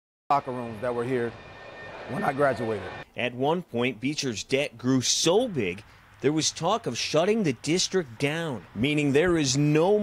locker rooms that were here when I graduated. At one point, Beecher's debt grew so big, there was talk of shutting the district down, meaning there is no